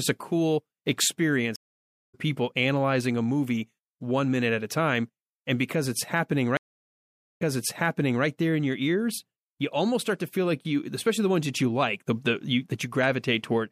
just a cool experience people analyzing a movie one minute at a time. And because it's happening right there in your ears, you almost start to feel like you, especially the ones that you like, the, the you, that you gravitate toward,